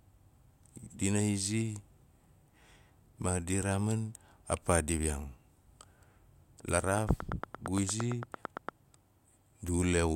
Dina izi ma di raamin a paa di wiyaang. La raaf gu, izi di wule